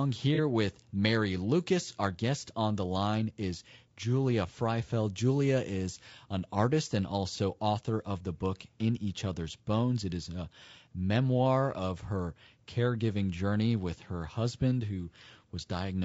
here with Mary Lucas. Our guest on the line is Julia Freifeld. Julia is an artist and also author of the book In Each Other's Bones. It is a memoir of her caregiving journey with her husband, who was diagnosed